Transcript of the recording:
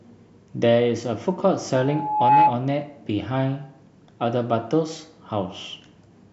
there is a food court selling Ondeh Ondeh behind Adalberto's house